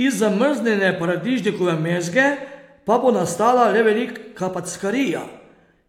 Iz zamrznjene paradižnikove mezge pa bo nastala le velika packarija,